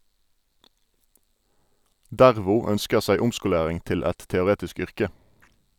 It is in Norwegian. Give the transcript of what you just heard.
Dervo ønsker seg omskolering til et teoretisk yrke.